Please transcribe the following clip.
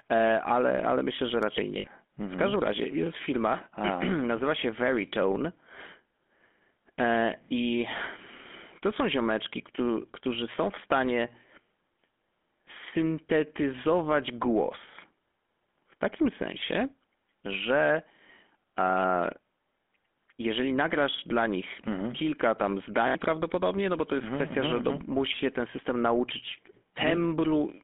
E, ale, ale myślę, że raczej nie. W mhm. każdym razie jest firma, a. nazywa się Veritone e, i to są ziomeczki, którzy są w stanie syntetyzować głos. W takim sensie, że e, jeżeli nagrasz dla nich mhm. kilka tam zdań prawdopodobnie, no bo to jest mhm, kwestia, że mhm, do, mhm. musi się ten system nauczyć temblu